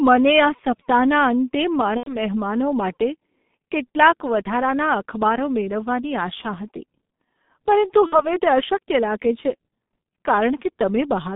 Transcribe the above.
મને આ સપ્તાહના અંતે મારા મહેમાનો માટે કેટલાક વધારાના અખબારો મેળવવાની આશા હતી, પરંતુ તે અશક્ય લાગે છે કારણ કે તમે બહાર